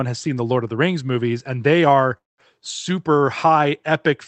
has seen the Lord of the Rings movies, and they are super high epic